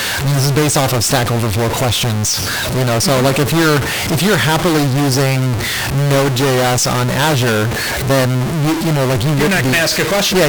I mean this is based off of Stack Overflow questions. You know, so mm-hmm. like if you're if you're happily using Node.js on Azure, then you you know like you You're wouldn't be, ask a question. Yeah,